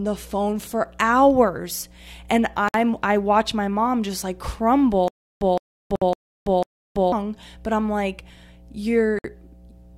the phone for hours. And I'm I watch my mom just like crumble, wrong. But I'm like, you're